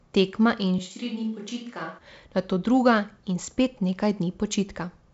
Tekma in štiri dni počitka, nato druga in spet nekaj dni počitka.